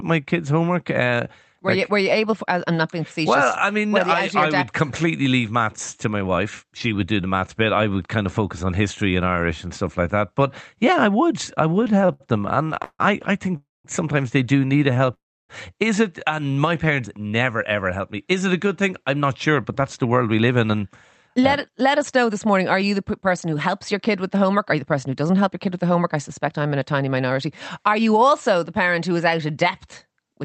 my kids' homework. Uh, were like, you were you able? For, I'm not being facetious. Well, I mean, I, I would completely leave maths to my wife. She would do the maths bit. I would kind of focus on history and Irish and stuff like that. But yeah, I would, I would help them, and I, I think sometimes they do need a help. Is it? And my parents never ever helped me. Is it a good thing? I'm not sure, but that's the world we live in, and let let us know this morning. Are you the p- person who helps your kid with the homework? Are you the person who doesn't help your kid with the homework? I suspect I'm in a tiny minority. Are you also the parent who is out of depth? With